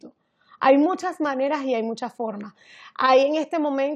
Hay muchas maneras y hay muchas formas. Ahí en este momento,